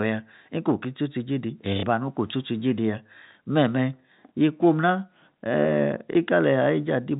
ya, ayi ba niko tsotso eijie de ya meme yikwum nach! ikali ya weijie adi